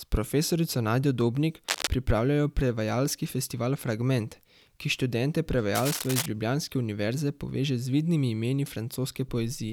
profesorico Nadjo Dobnik pripravljajo prevajalski festival Fragment, ki študente prevajalstva z ljubljanske univerze poveže z vidnimi imeni francoske poezije.